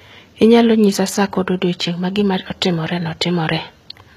Inyalo nyisa sa kod odiechieng' ma gima otimoreno timoree.